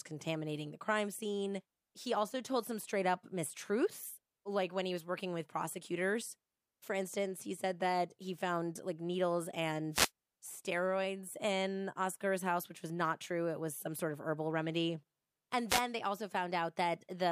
contaminating the crime scene. He also told some straight up mistruths, like when he was working with prosecutors. For instance, he said that he found like needles and steroids in Oscar's house, which was not true. It was some sort of herbal remedy. And then they also found out that the